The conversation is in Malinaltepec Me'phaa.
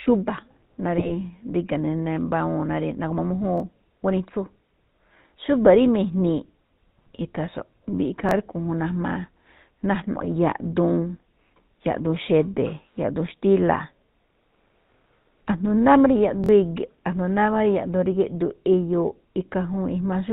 xúba̱, ná rí ríga̱ na̱gu̱ma mújúun gunitsu, xúba̱ rí mi̱jne̱e̱ꞌ, i̱tha̱nxo̱ꞌ ikhaa rúꞌkhue̱n najmaa, najnu̱ꞌ yaꞌduun, yaꞌduun xede̱, yaꞌduun xtíla̱, asndo náá máꞌ yaꞌduun i̱gi̱ꞌ, asndo náá máꞌ yaꞌduun rí géꞌdoo eyoo, ikhaa juun ijmaa